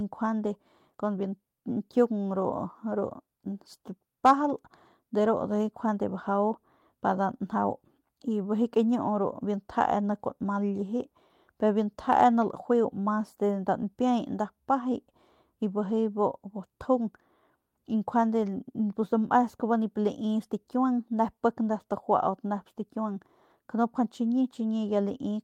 njuande kun biu ñkiung spajalde ru ndujuy njuande bajau y bijiy kañiu biu njee ni kunma laliji pero biu njee ni lajueu mas de nda npiey pajay y bijiy bu tjung y njuande dameusk bi nip lai stikiuang nep nda stajuaut nep stikiuang nup nkjuande chiñi chiñi ya lami